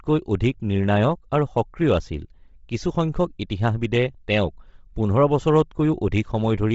অধিক নিৰ্ণায়ক আৰু সক্ৰিয় আছিল, কিছু সংখ্যক ইতিহাসবিদে তেওঁক পোন্ধৰ বছৰতকৈও অধিক সময় ধৰি